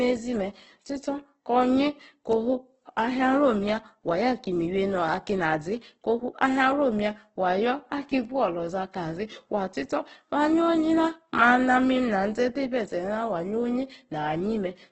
yimezi me, tsi-tsor ko inyi kohu angha-rom ya, wa̱ yor aki-miwienor azi, kohu angha rom yaa, wa̱ yor akibuo o̱lo̱za kazi. Ma̱ nyonyina, na me nung zende ibenza ya wa nyo-nyi na nyi me,